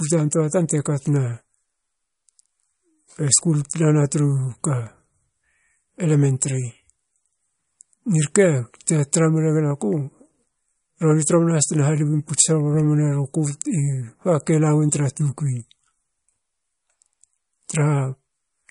putan tua tan te kotna. te skul tla na tru ka elementry. irke te tra mregen aku. rori tromna has tena halivim puts tromna ba ke lawen tra tukui. Traha